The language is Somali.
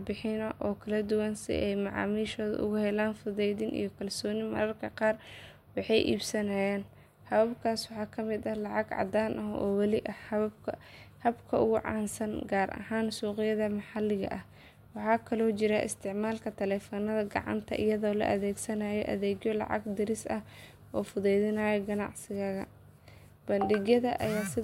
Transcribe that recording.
bixin oo kala duwan si ay macaamiishu ugu helaan fudayd iyo kalsooni marka ay wax iibsanayaan. Hababkaas waxaa ka mid ah lacag caddaan ah oo weli ah habka ugu caansan gaar ahaan suuqyada maxaliga ah. Waxaa kaloo jira isticmaalka taleefannada gacanta iyadoo la adeegsanayo adeegyo lacag diris ah oo fududeynaya ganacsiga. Bangiyada ayaa